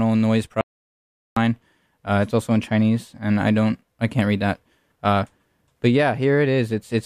noise project online. Uh, it's also in Chinese, and I don't, I can't read that. Uh, but yeah, here it is. It's it's